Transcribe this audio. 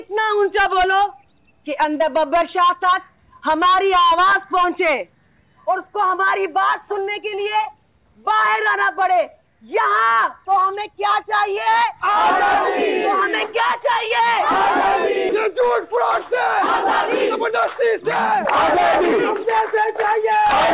इतना ऊंचा बोलो कि अंदर बब्बर शाह तक हमारी आवाज़ पहुंचे और उसको हमारी बात सुनने के लिए बाहर आना पड़े यहाँ तो हमें क्या चाहिए आजादी तो हमें क्या चाहिए आजादी से आजादी जबरदस्ती से आजादी हमसे से चाहिए